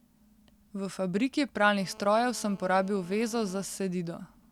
V fabriki pralnih strojev sem porabil vezo za Sedido.